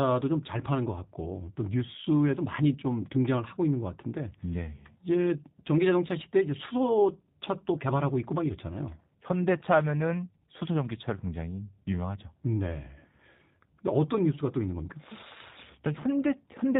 좀 잘 파는 것 같고 또 뉴스에도 많이 좀 등장을 하고 있는 것 같은데 네. 이제 전기 자동차 시대 이제 수소차 또 개발하고 있고 막 이렇잖아요. 현대차 하면은 수소 전기차로 굉장히 유명하죠. 네. 근데 어떤 뉴스가 또 있는 겁니까? 일단 현대